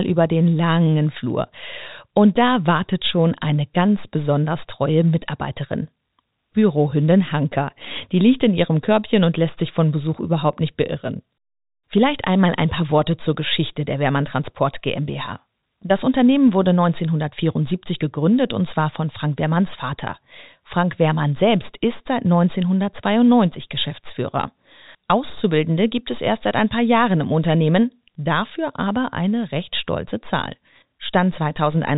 über den langen Flur. Und da wartet schon eine ganz besonders treue Mitarbeiterin. Bürohündin Hanka. Die liegt in ihrem Körbchen und lässt sich von Besuch überhaupt nicht beirren. Vielleicht einmal ein paar Worte zur Geschichte der Wehrmann Transport GmbH. Das Unternehmen wurde 1974 gegründet und zwar von Frank Wehrmanns Vater. Frank Wehrmann selbst ist seit 1992 Geschäftsführer. Auszubildende gibt es erst seit ein paar Jahren im Unternehmen, dafür aber eine recht stolze Zahl. Stand 2021